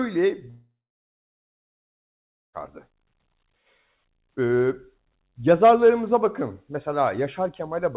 böyle çıkardı. Ee, yazarlarımıza bakın. Mesela Yaşar Kemal'e